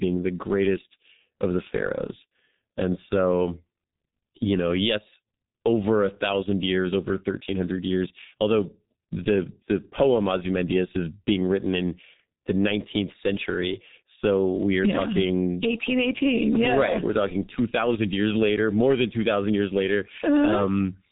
being the greatest of the pharaohs. And so, you know, yes, over a thousand years, over 1300 years, although the the poem Ozymandias is being written in the 19th century. So we are yeah. talking 1818. Yeah. Right. We're talking 2000 years later, more than 2000 years later. Uh-huh. Um,